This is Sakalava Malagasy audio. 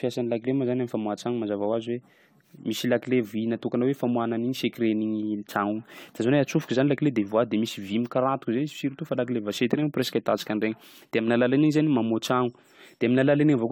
fiasan'ny lakile moa zany am'famohan-tsagno mazava ho azy hoe misy lakile vy natokana hoe famohana an'igny secretn'igny tsagno igny. De zany hoe atsofoko zany lakile de vohà de misy vy mikarantoky izay surout fa lakile vachette regny presque ahitantsika an'iregny. De amin'ny alalan'igny zainy mamoha tsagno, de amin'ny alalan'i avao